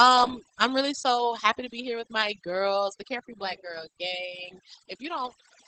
um, I'm really so happy to be here with my girls, the Carefree mm-hmm. Black mm. Girl Gang. If you don't,